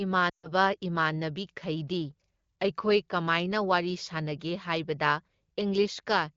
ꯏꯃꯥꯟꯅꯕ ꯏꯃꯥꯟꯅꯕꯤ ꯈꯩꯗꯤ ꯑꯩꯈꯣꯏ ꯀꯃꯥꯏꯅ ꯋꯥꯔꯤ ꯁꯥꯟꯅꯒꯦ ꯍꯥꯏꯕꯗ ꯏꯪꯂꯤꯁꯀ